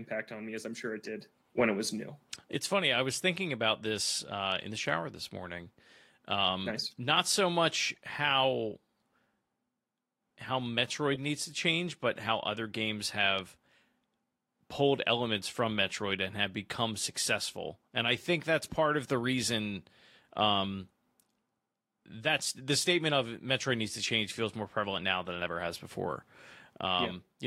impact on me as I'm sure it did when it was new. It's funny. I was thinking about this uh, in the shower this morning. Um, nice. Not so much how how Metroid needs to change, but how other games have pulled elements from Metroid and have become successful. And I think that's part of the reason. Um, that's the statement of Metroid needs to change feels more prevalent now than it ever has before. Um, yeah.